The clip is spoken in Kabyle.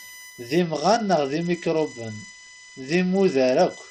d imɣan neɣ d imkruben, d imudar akk.